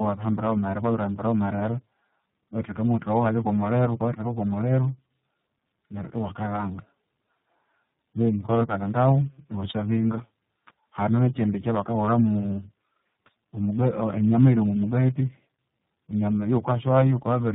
iwabihambira hawumerere, wukabya wabirihambira haghumerere iwathekakuamawutha neryu iwatheka okwamuliru neryu wukabya wukabya wabiritheka okwamuliro neryu iwakalhanga. Then wukabya wabirikalhangawu iwaservinga. Hanemu ekyindi ekyabakahulhamu omuga enyama eyiri omwamugati enyama eyu wukaswayu, wukabya